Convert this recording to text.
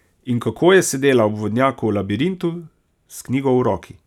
In kako je sedela ob vodnjaku v labirintu, s knjigo v roki.